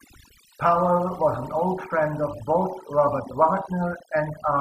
Powell was an old friend of both Robert Wagner and